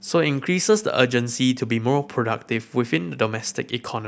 so increases the urgency to be more productive within the domestic economy